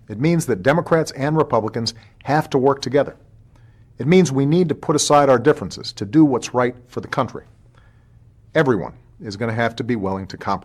it means that Democrats and Republicans have to work together. It means we need to put aside our differences to do what's right for the country. Everyone is going to have to be willing to